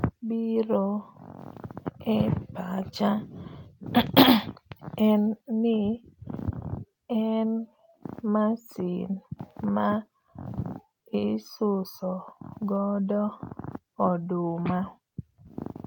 biro e pacha en ni en masin ma isuso godo oduma.